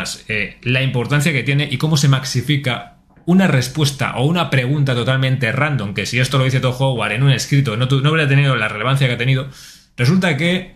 más, eh, la importancia que tiene y cómo se maxifica una respuesta o una pregunta totalmente random, que si esto lo dice todo Howard en un escrito no, no hubiera tenido la relevancia que ha tenido, resulta que